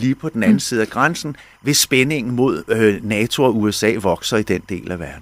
lige på den anden mm. side af grænsen, hvis spændingen mod øh, NATO og USA vokser i den del af verden.